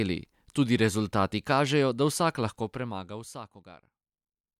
tudi rezultati kažejo, da vsak lahko premaga vsakogar.